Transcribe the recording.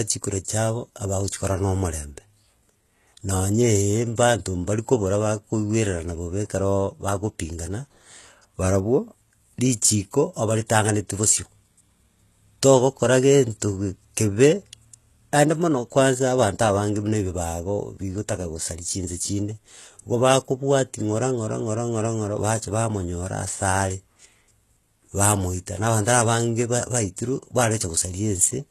chikura chiabo abagochikora na omorembe, nonya eeh mbanto mbaria kobora bakoigwerna bobe ekerooo bagopingana, barobwo, richiko abaritang'anetie bosio, togokora gento ege kebe, aende mono kwanza abanto abange buna ebibago, bigotaka kosaria chinse chinde, igo bakobwati ng'ora ng'ora ng'ora ng'ora ng'ora bachi bamonyora ase are, bamoita. Na abanto abange ba baitirwe, baregocha kosria ense.